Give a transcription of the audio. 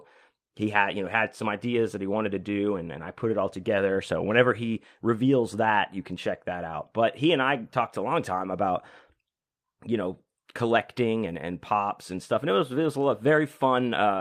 he had you know had some ideas that he wanted to do, and, and I put it all together. So whenever he reveals that, you can check that out. But he and I talked a long time about you know collecting and, and pops and stuff and it was it was a lot, very fun uh